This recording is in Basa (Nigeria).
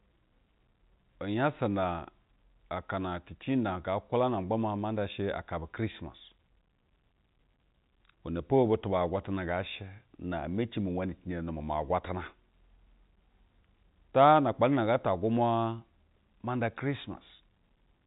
unyasa na akana ti ci na kaa nkwulane ma gba maa ma ndo shɛ aka bu krismas. Iwene po butu ba agwatana ngaa shɛ na emeci mi wɛnici njɛ nu n-ndumwa ma agwatana taa na kpalu na ngaa ta gwumwa ma nda krismas.